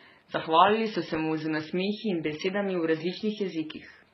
Zahvalili so se mu z nasmehi in besedami v različnih jezikih.